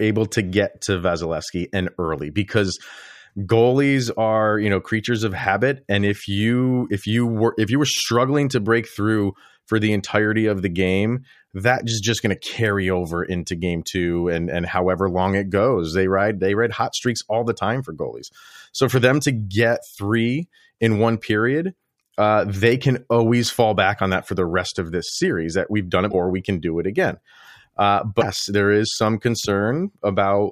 able to get to Vasilevskiy and early because – goalies are you know creatures of habit and if you if you were if you were struggling to break through for the entirety of the game that is just going to carry over into game two and and however long it goes they ride they ride hot streaks all the time for goalies so for them to get three in one period uh, they can always fall back on that for the rest of this series that we've done it before we can do it again uh, but yes there is some concern about